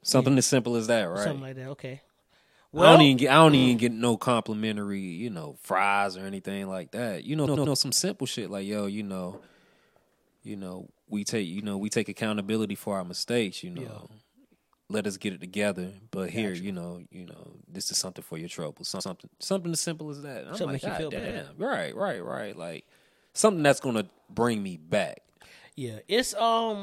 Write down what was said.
Something yeah. as simple as that, right? Something like that. Okay. Well, I don't even get I don't even get no complimentary, you know, fries or anything like that. You know, some simple shit like, yo, you know, you know, we take you know, we take accountability for our mistakes, you know. Yeah let us get it together. But gotcha. here, you know, you know, this is something for your trouble. Something something as simple as that. I'm something like, you feel damn. Right, right, right. Like something that's gonna bring me back. Yeah. It's um